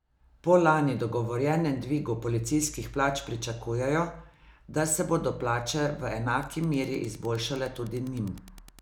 Po lani dogovorjenem dvigu policijskih plač pričakujejo, da se bodo plače v enaki meri izboljšale tudi njim.